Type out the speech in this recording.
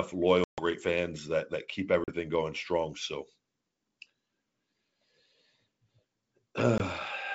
loyal, great fans that that keep everything going strong. So.